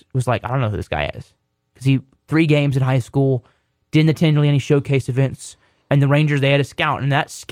was like, I don't know who this guy is because he three games in high school, didn't attend really any showcase events, and the Rangers they had a scout, and that